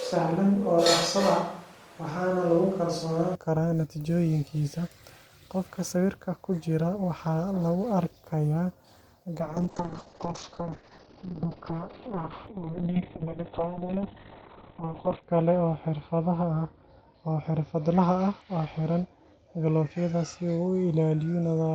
sahlan oo dhaqso ah, waxaana lagu kalsoonaan karaa natiijooyinkiisa. Qofka sawirka ku jira waxaa lagu arkayaa gacanta qof buka ah oo dhiig laga qaaday iyo qof kale oo xirfadlaha ah oo xiran galoofyada si uu u ilaaliyo